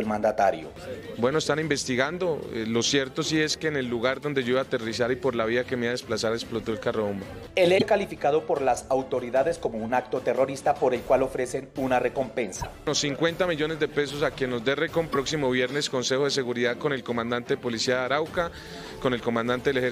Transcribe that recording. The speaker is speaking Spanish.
el mandatario. Bueno, están investigando. Eh, lo cierto sí es que en el lugar donde yo iba a aterrizar y por la vía que me iba a desplazar explotó el carrobomba. El fue calificado por las autoridades como un acto terrorista por el cual ofrecen una recompensa. Los 50 millones de pesos a quien nos dé recompensa próximo viernes Consejo de Seguridad con el comandante de Policía de Arauca, con el comandante del